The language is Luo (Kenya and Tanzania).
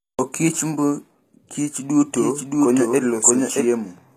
Okichmb kichduto konyo e loso chiemo.